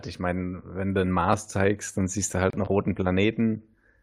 Ich meine, wenn du den Mars zeigst, dann siehst du halt einen roten Planeten.